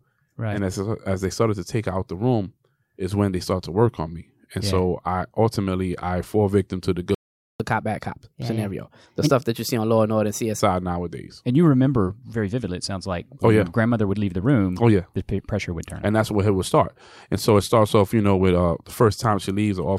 Right. And as as they started to take out the room, is when they started to work on me. And yeah. so I ultimately I fall victim to the good cop bad cop yeah, scenario, yeah. the and stuff that you see on Law and Order and CSI nowadays. And you remember very vividly. It sounds like oh yeah, grandmother would leave the room. Oh yeah, the p- pressure would turn, and that's where it would start. And so it starts off, you know, with uh, the first time she leaves, the